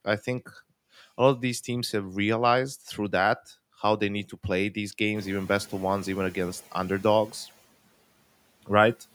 I think a lot of these teams have realized through that how they need to play these games, even best of ones, even against underdogs, right?